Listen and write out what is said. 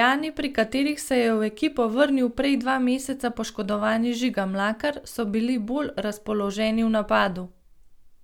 Celjani, pri katerih se je v ekipo vrnil prej dva meseca poškodovani Žiga Mlakar, so bili bolj razpoloženi v napadu.